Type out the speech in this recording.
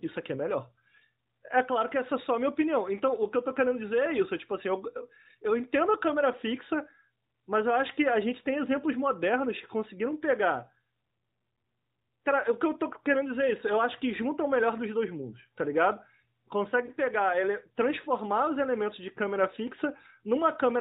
isso aqui é melhor. É claro que essa é só a minha opinião. Então, o que eu tô querendo dizer é isso. É tipo assim, eu, eu entendo a câmera fixa, mas eu acho que a gente tem exemplos modernos que conseguiram pegar o que eu tô querendo dizer é isso. Eu acho que juntam o melhor dos dois mundos, tá ligado? consegue pegar, ele, transformar os elementos de câmera fixa numa câmera